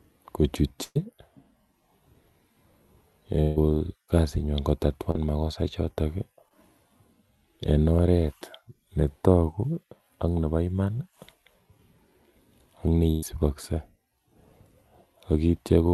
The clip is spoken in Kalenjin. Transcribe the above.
kochutji, ko kasinywan ko kotatuan magosa ichotok en oret netogu ak nebo iman i koneisibokse ak